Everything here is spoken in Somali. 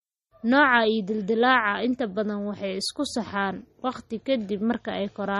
Nooca I dildilaaca inta badan waxay isku saxaan waqti ka dib marka ay koraan.